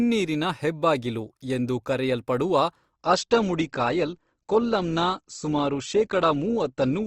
ಹಿನ್ನೀರಿನ ಹೆಬ್ಬಾಗಿಲು ಎಂದು ಕರೆಯಲ್ಪಡುವ ಅಷ್ಟಮುಡಿ ಕಾಯಲ್, ಕೊಲ್ಲಂನ ಸುಮಾರು ಶೇಕಡ ಮೂವತ್ತನ್ನು